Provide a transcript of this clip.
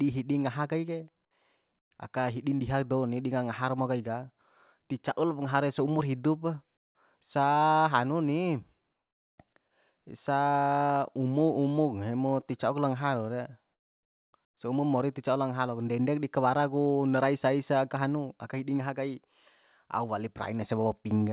hidi ngaha kai ke aka hidi ndiha dou reni di ngangaha romo kai ka ti cau lop ngaha re saumur hidupa sa hanu ni sa umu umu nggahimo ti cauk lao ngaha rau re saumu mori ti cauk lao ngaha loku ndende ku di kawara ku na rai sai sa aka hanu aka hidi ngaha kai au walip rain ese wawo